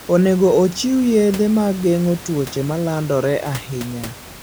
Onego ochiw yedhe mag geng'o tuoche ma landore ahinya.